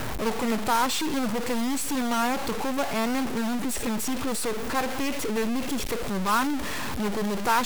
Rokometaši in hokejisti imajo tako v enem olimpijskem ciklusu kar pet velikih tekmovanj, nogometaši